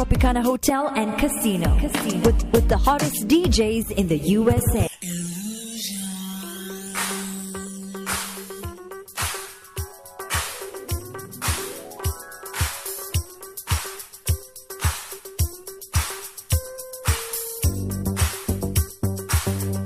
Tropicana Hotel and Casino, Casino. With, with the hottest DJs in the USA.